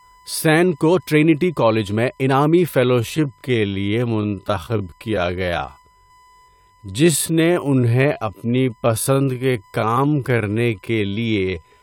سین کو Trinity college میں انعامی فیلوشپ کے لیے منتخب کیا گیا، جس نے انھیں اپنی پسند کے کام کرنے کے لیے